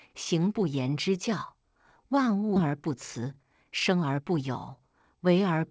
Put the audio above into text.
行不言之教。万物而不辞，生而不有，为而